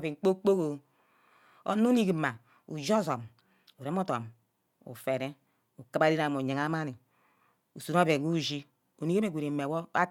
oven kpor-kpork oh, onor onick mma ushi osume urem odume ufene ukuba ren ame ugange manni, usunor oven wor ushi ornick wor good ime wor atte